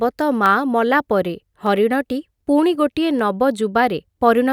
ସାବତମାଆ ମଲାପରେ, ହରିଣଟି ପୁଣି ଗୋଟିଏ ନବଯୁବାରେ ପରିଣତ